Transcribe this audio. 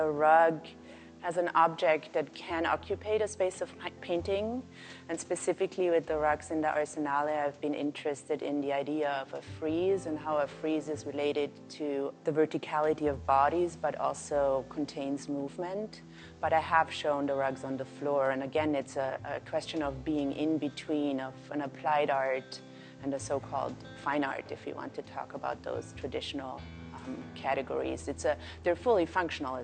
rug as an object that can occupy a space of painting. And specifically with the rugs in the Arsenale, I've been interested in the idea of a frieze and how a frieze is related to the verticality of bodies, but also contains movement. But I have shown the rugs on the floor. And again, it's a, a question of being in between of an applied art and a so-called fine art, if you want to talk about those traditional um, categories. It's a, they're fully functional as